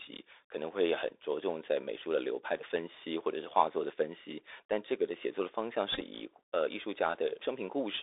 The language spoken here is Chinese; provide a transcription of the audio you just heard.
籍，可能会很着重在美术的流派的分析或者是画作的分析，但这个的写作的方向是以呃艺术家的生平故事，